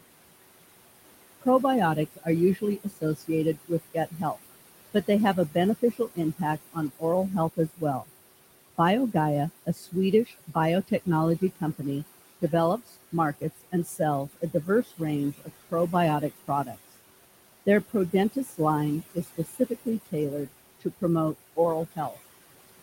Probiotics are usually associated with gut health, but they have a beneficial impact on oral health as well. BioGaia, a Swedish biotechnology company, develops, markets, and sells a diverse range of probiotic products. Their Prodentis line is specifically tailored to promote oral health.